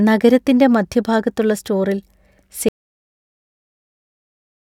നഗരത്തിന്‍റെ മധ്യഭാഗത്തുള്ള സ്റ്റോറിൽ നിരാശാ